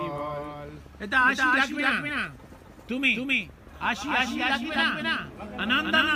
Haribol Bol Eta Ashi lagbe na tumi Ashi Ashi lagbe na Ananda